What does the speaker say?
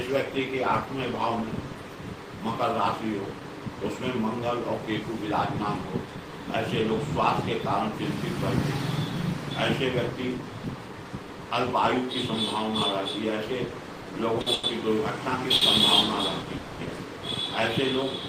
व्यक्ति के आठवें भाव में मकर राशि हो उसमें मंगल और केतु विराजमान हो ऐसे लोग स्वास्थ्य के कारण चिंतित रहते ऐसे व्यक्ति अल्प आयु की संभावना रहती है ऐसे लोगों की दुर्घटना की संभावना रहती है ऐसे लोग